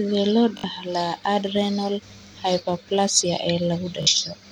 Sidee loo dhaxlaa adrenal hyperplasia ee lagu dhasho?